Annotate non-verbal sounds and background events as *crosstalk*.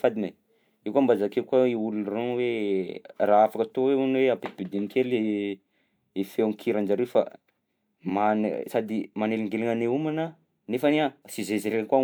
azafady ne io koa mba zakay koa i olona rôgny hoe raha afaka atao hoe hono e *noise* ampidimpino kely i feon-kiran-jareo fa mane- sady manelingeligna anay homana nefany sy zay izy irery koa